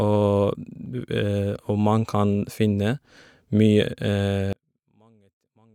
og Og man kan finne mye mange t mange